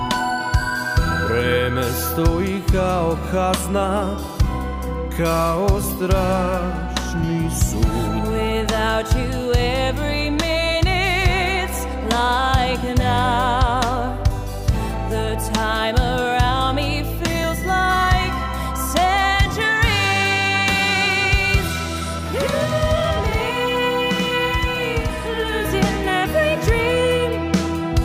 Vreme stoji kao kazna, kao strašni sud Without you every minute's like an hour